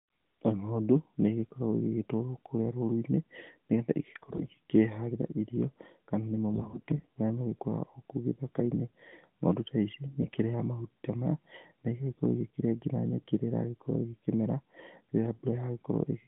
O ng'ondu nĩ ĩgĩkoragwo ĩgĩtrwo kũrĩa rũrũ-ĩnĩ, nĩgetha ĩgĩgĩkorwo ĩkĩharĩra ĩrĩo kana nĩmo mahuti marĩa magĩkoragwo okũu gĩthakaĩnĩ. Ng'ondu ta ĩcĩ nĩikĩrĩaga mahuti ta maya, na ĩgagĩkorwo ĩgĩkĩrĩrĩa ngĩnya nyekĩ ĩrĩa ĩragĩkorwo ĩgĩkĩmera, rĩrĩa mbũra yagĩkorwo